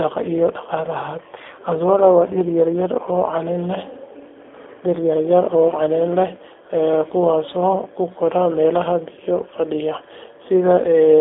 dhaqaalaha. Azolla waa dhir yaryar oo caleen leh, kuwaasoo ku kora meelaha biyo fadhiya sida